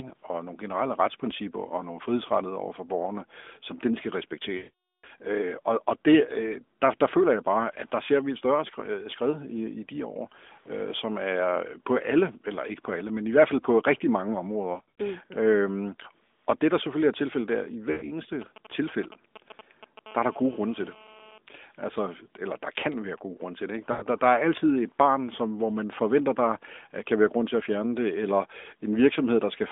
og nogle generelle retsprincipper og nogle frihedsrettigheder over for borgerne, som den skal respektere. Øh, og og det, øh, der, der føler jeg bare, at der ser vi et større skridt øh, i, i de år, øh, som er på alle, eller ikke på alle, men i hvert fald på rigtig mange områder. Mm. Øh, og det, der selvfølgelig er tilfældet, der i hver eneste tilfælde, der er der gode grunde til det. Altså, eller der kan være god grund til det. Ikke? der, der er altid et barn, som, hvor man forventer, der øh, kan være grund til at fjerne det, eller en virksomhed, der skal